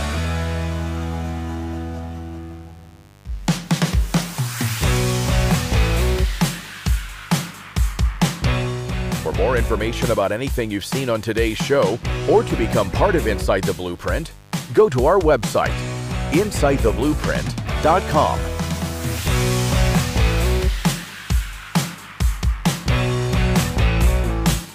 For more information about anything you've seen on today's show, or to become part of Inside the Blueprint, go to our website, InsideTheBlueprint.com.